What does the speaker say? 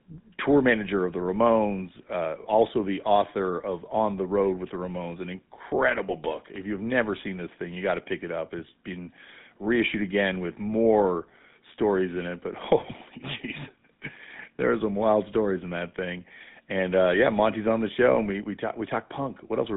tour manager of the Ramones, uh, also the author of On the Road with the Ramones, an incredible book. If you've never seen this thing, you got to pick it up. It's been reissued again with more stories in it, but holy Jesus. there are some wild stories in that thing. And uh, yeah, Monty's on the show, and we we talk we talk punk. What else are